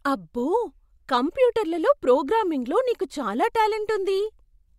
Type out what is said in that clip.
అబ్బో! కంప్యూటర్లలో ప్రోగ్రామింగ్లో నీకు చాలా టాలెంట్ ఉంది.